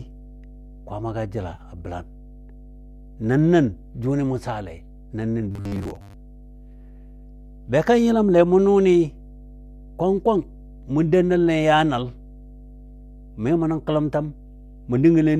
Kwaamaga jəla a bəlan, nənən jʊnɨ mʊ saale, nənən bwiligɔ. Be kan yəlamle nʊnɨ kwang kwang mʊ dou nəlle ya nəl mi mʊ nən kələm təm mʊ dəngənle